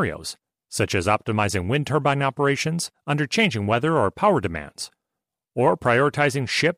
scenarios, such as optimizing wind turbine operations under changing weather or power demands, or prioritizing ship